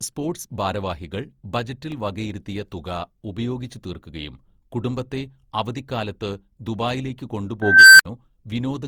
sports ഭാരവാഹികൾ ബജറ്റിൽ വകയിരുത്തിയ തുക ഉപയോഗിച്ചുതീർക്കുകയും കുടുംബത്തെ അവധിക്കാലത്ത് ദുബായിലേക്ക് കൊണ്ടുപോകുവാനോ വിനോദങ്ങളിൽ